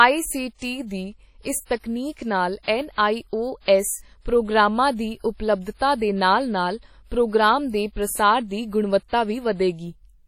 ਆਈ C T ਦੀ ਇਸ ਤਕਨੀਕ ਨਾਲ ਐੱਨ ਆਈ ਓ ਐੱਸ ਪ੍ਰੋਗਰਾਮਾਂ ਦੀ ਉਪਲੱਬਧਤਾ ਦੇ ਨਾਲ-ਨਾਲ ਪ੍ਰੋਗਰਾਮ ਦੇ ਪ੍ਰਸਾਰ ਦੀ ਗੁਣਵੱਤਾ ਵੀ ਵਧੇਗੀ।